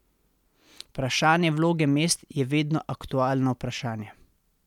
Vprašanje vloge mest je vedno aktualno vprašanje.